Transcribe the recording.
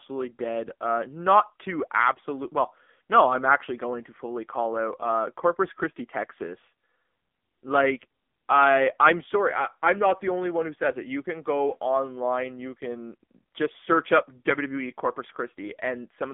absolutely dead. Uh, not to absolute. Well, no, I'm actually going to fully call out uh, Corpus Christi, Texas. Like I, I'm sorry, I, I'm not the only one who says it. You can go online. You can just search up WWE Corpus Christi, and some of